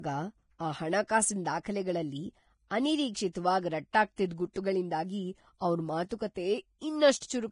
ಆ ಹಣಕಾಸಿನ್ ದಾಖಲೆಗಳಲ್ಲಿ ಅನಿರೀಕ್ಷಿತ್ವಾಗ್‌ ರಟ್ಟಾಗ್ತಿದ್‌ ಗುಟ್ಟುಗಳಿಂದಾಗಿ ಅವ್ರ್‌ ಮಾತುಕತೆ ಇನ್ನಷ್ಟ್